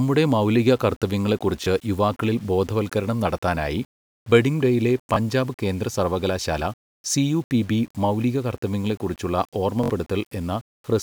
നമ്മുടെ മൗലിക കർത്തവ്യങ്ങളെക്കുറിച്ച് യുവാക്കളിൽ ബോധവൽക്കരണം നടത്താനായി ബഢിംഡയിലെ പഞ്ചാബ് കേന്ദ്ര സർവകലാശാല സിയുപിബി മൗലിക കർത്തവ്യങ്ങളെക്കുറിച്ചുള്ള ഓർമ്മപ്പെടുത്തൽ എന്ന